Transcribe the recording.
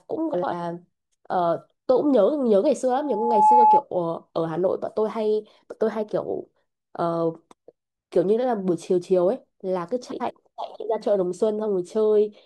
cũng gọi là ờ, tôi cũng nhớ nhớ ngày xưa lắm nhớ ngày xưa kiểu ờ, ở Hà Nội bọn tôi hay bọn tôi hay kiểu ờ, kiểu như là buổi chiều chiều ấy là cứ chạy chạy ra chợ Đồng Xuân xong rồi chơi